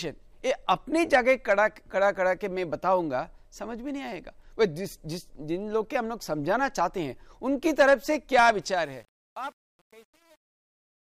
ये अपनी जगह कड़ा कड़ा कड़ा के मैं बताऊंगा समझ में नहीं आएगा वह जिस जिस जिन लोग के हम लोग समझाना चाहते हैं उनकी तरफ से क्या विचार है आप कैसे वो मनुष्य हुआ